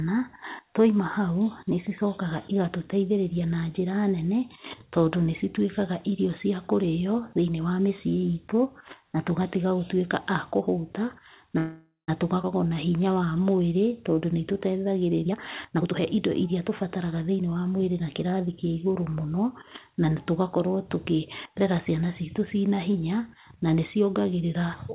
ciana. Twaima hau, nĩ cicokaga igatũteithĩrĩria na njĩra nene, tondũ nĩ cituĩkaga irio cia kũrĩo thĩiniĩ wa mĩciĩ iitũ, na tũgatiga gũtuĩka a kũhũta, na tũgakoragwo na hinya wa mwĩrĩ tondũ nĩ tũteithagĩrĩria na gũtũhe indo irĩa tũbataraga thĩiniĩ wa mwĩrĩ na kĩrathi kĩa igũrũ mũno, na tũgakorwo tũkĩrera ciana ciitũ cina hinya, na nĩ ciongagĩrĩra